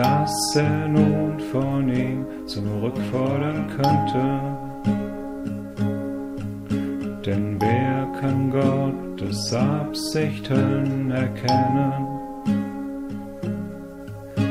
das er nun von ihm zurückfordern könnte. Denn wer kann Gottes Absichten erkennen?